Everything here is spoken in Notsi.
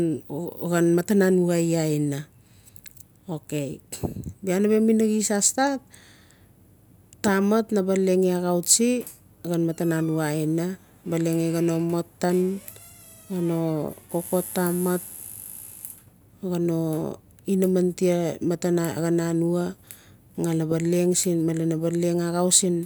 xan-xan imatan anwa iaa aina okay bia nave minaxis a stat tamat na ba lengi axau tsi xan matan anwa iaa aina na ba lengi xan no motan ga no koko tamat ga no inaman ita matan anwa xale na ba se xale na ba leng axau sin